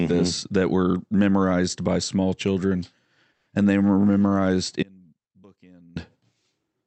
mm-hmm. this that were memorized by small children, and they were memorized